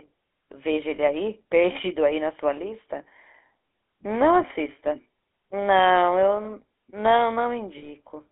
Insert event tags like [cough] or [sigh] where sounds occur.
veja ele aí, [laughs] perdido aí na sua lista, não assista. Não, eu n- não, não indico.